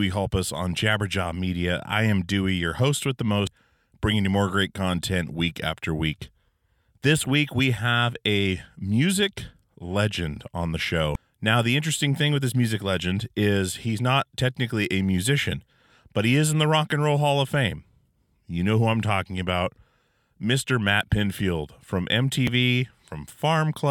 Halpus on Jabberjaw Media. I am Dewey, your host with the most, bringing you more great content week after week. This week, we have a music legend on the show. Now, the interesting thing with this music legend is he's not technically a musician, but he is in the Rock and Roll Hall of Fame. You know who I'm talking about Mr. Matt Pinfield from MTV, from Farm